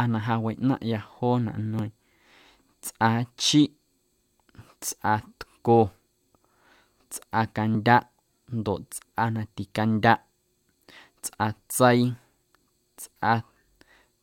na ja wiꞌnaⁿꞌya joonaꞌ nueeⁿ tsꞌaachiꞌ, tsꞌatco, tsꞌa candyaꞌ ndoꞌ tsꞌa na ticandyaꞌ, tsꞌatseii, tsꞌatcaaⁿ